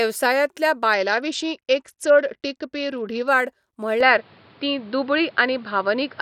वेवसायांतल्या बायलां विशीं एक चड टिकपी रूढिवाद म्हणल्यार तीं दुबळीं आनी भावनीक